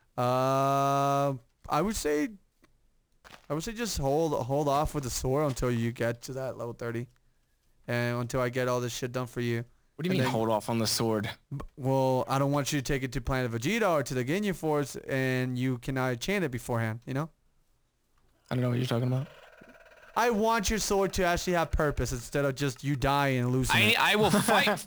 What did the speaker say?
I would say, I would say just hold hold off with the sword until you get to that level thirty and until I get all this shit done for you. What do you and mean then, hold off on the sword? Well, I don't want you to take it to Planet Vegeta or to the Ginyu Force and you cannot chain it beforehand, you know? I don't know what you're talking about. I want your sword to actually have purpose instead of just you dying and losing. I, it. I will fight. Does